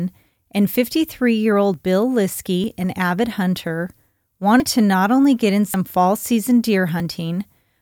and 53 year old Bill Liske, an avid hunter, wanted to not only get in some fall season deer hunting,